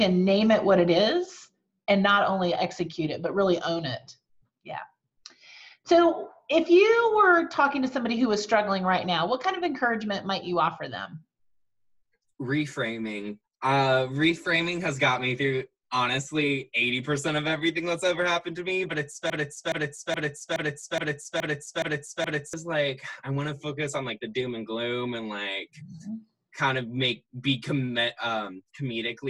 can name it what it is and not only execute it, but really own it. Yeah. So, if you were talking to somebody who was struggling right now, what kind of encouragement might you offer them? reframing. Uh, reframing has got me through honestly 80% of everything that's ever happened to me, but especially as like I want to focus on like the doom and gloom and like mm-hmm. kind of make be com- um, comedically